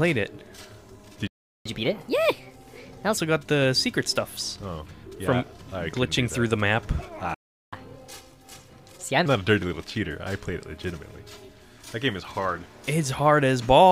played it. Did you beat it? Yeah. I also got the secret stuffs. Oh yeah, from glitching through the map. Ah. See, I'm not a dirty little cheater. I played it legitimately. That game is hard. It's hard as